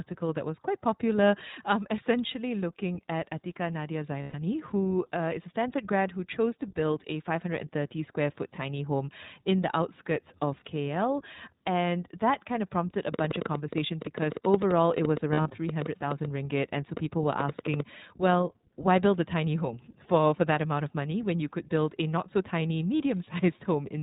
article that was quite popular, um, essentially looking at Atiqah Nadiah Zailani, who uh, is a Stanford grad who chose to build a 530 square foot tiny home in the outskirts of KL. And that kind of prompted a bunch of conversation because overall it was around 300,000 ringgit. And so people were asking, well, why build a tiny home for, for that amount of money when you could build a not so tiny, medium sized home